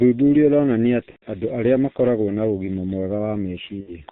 Ũthuthuria ũronania atĩ andũ arĩa makoragwo na ũgima mwega wa meciria